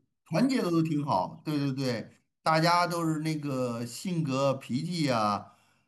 团结的都挺好，对对对，大家都是那个性格脾气呀、